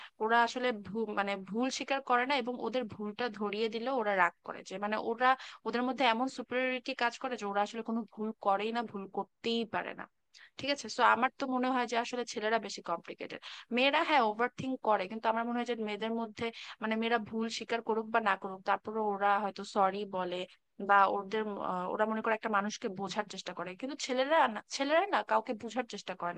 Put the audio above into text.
ওরা আসলে ভু- মানে ভুল স্বীকার করে না এবং ওদের ভুলটা ধরিয়ে দিলেও ওরা রাগ করে যে মানে ওরা ওদের মধ্যে এমন সুপিরিয়রিটি কাজ করে যে ওরা আসলে কোনো ভুল করেই না ভুল করতেই পারে না ঠিক আছে সো আমার তো মনে হয় যে আসলে ছেলেরা বেশি কমপ্লিকেটেড মেয়েরা হ্যাঁ ওভার থিঙ্ক করে কিন্তু আমার মনে হয় যে মেয়েদের মধ্যে মানে মেয়েরা ভুল স্বীকার করুক বা না করুক তারপরে ওরা হয়তো সরি বলে বা ওদের আহ, ওরা মনে করে একটা মানুষকে বোঝার চেষ্টা করে কিন্তু ছেলেরা না ছেলেরা না কাউকে বোঝার চেষ্টা করে